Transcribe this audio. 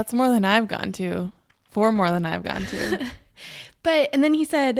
that's more than i've gone to four more than i've gone to but and then he said